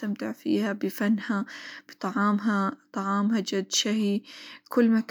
أستمتع فيها بفنها، بطعامها، طعامها جد شهي، كل